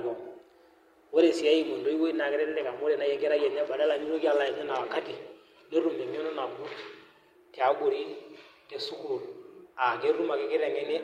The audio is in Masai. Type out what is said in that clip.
makewon Ore sii entoiwuoi naa kitelelek amu padala nitoki anya ina wakati netum eng'eno nagut tiabori tesukuul aa kiteng'eni